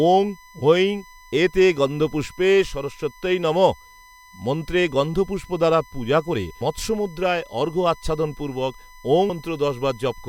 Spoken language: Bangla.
‘ওঁ ঐং এতে গন্ধপুষ্পে সরস্বত্যৈ নমঃ’ মন্ত্রে গন্ধপুষ্প দ্বারা পূজা করে মৎস্যমুদ্রায় অর্ঘ্য আচ্ছাদনপূর্বক ‘ওঁ’ মন্ত্র দশবার জপ